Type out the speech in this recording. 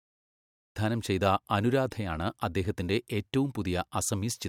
ശർമ്മ സംവിധാനം ചെയ്ത അനുരാധയാണ് അദ്ദേഹത്തിന്റെ ഏറ്റവും പുതിയ അസമീസ്